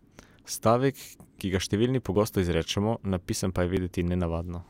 Stavek, ki ga številni pogosto izrečemo, napisan pa je videti nenavadno.